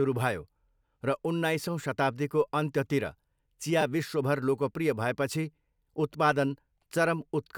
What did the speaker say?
सुरु भयो र उन्नाइसौँ शताब्दीको अन्त्यतिर चिया विश्वभर लोकप्रिय भएपछि उत्पादन चरम